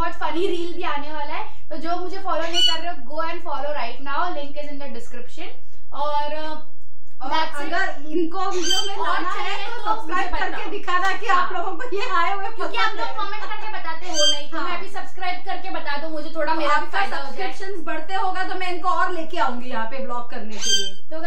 बहुत funny reel भी आने वाला है तो जो मुझे फॉलो नहीं कर रहे हो go and follow right now link is in the description और uh, अगर इनको वीडियो में लाना है तो सब्सक्राइब तो करके दिखाना कि आप हाँ। लोगों को ये आए हुए क्योंकि आप लोग कमेंट करके बताते हो नहीं सब्सक्राइब करके बता दो मुझे थोड़ा तो मेरा भी फायदा सब्सक्रिप्शन बढ़ते होगा तो मैं इनको और लेके आऊंगी यहाँ पे ब्लॉग करने के लिए तो